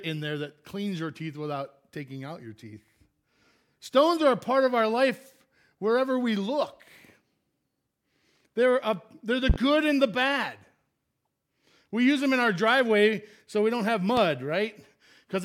in there that cleans your teeth without taking out your teeth. Stones are a part of our life wherever we look. They're, a, they're the good and the bad. We use them in our driveway so we don't have mud, right? Because